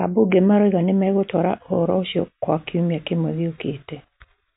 Abunge marauga nimegũtwara ũhuro ũcio kwa kiumia kĩmwe gĩũkite